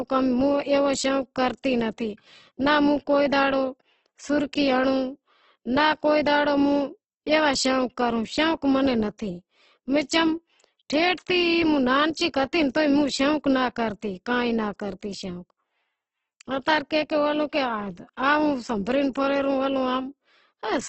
ایوو شوق کرتی نتھی، ناں کو دہاڑو سرخی ہنڑوں ناں کوئی دہاڑو کوئی ایوا شوق کروں، شوق موں نیں نتھی، چم نانچی ہتئ تو ئی ہوں شوق ناں کرتی اتارے کہے ہلوں پھرے آئوں ہوے